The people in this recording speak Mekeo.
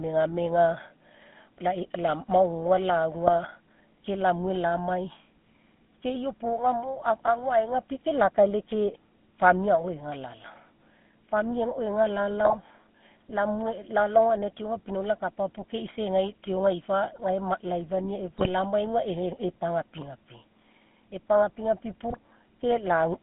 lamegamega magogoga lauga ke lamue lamai ke iopoga mo ago ae gapi ke lakailai famili ao ega lalao. Famili ega lalao, lalao ganinagai kai deo ega pinauga lakapa puo ke isa egai deo ega ifa gae laifania efua lamai auga epagapigapi. Epagapigapi puo ke lagu